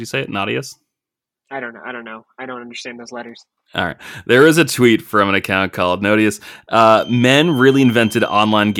you say it? Nadius. I don't know. I don't know. I don't understand those letters. All right. There is a tweet from an account called Notius. Uh, men really invented online